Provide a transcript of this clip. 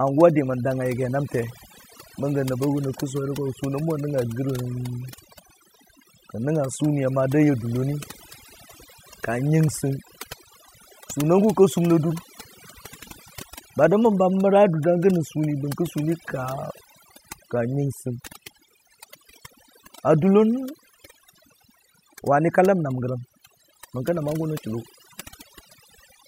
hangʊ a diməng dag a yaygi naatee, bəngə nəb a aʊn kə sʊweri go kən nəngnga sʊni a nəngnga da ya dəllowi mən ka. yəng səng, sʊna gʊ ka sʊmən na dur, ba dəmməm ba məra dʊr da gəng rə sʊni, bərki sʊna gʊ ka yəngsəng, a dəllo wani ka ləm naam gərəng bənki nəama gʊ nən chʊllo,